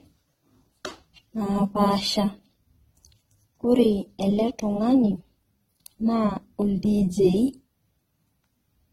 napaasha. Ore ele tung'ani naa olDJ,